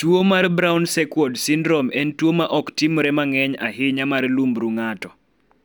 Tuo mar Brown Sequard syndrome en tuo ma ok timore mang'eny ahinya mar lumbru ng'ato.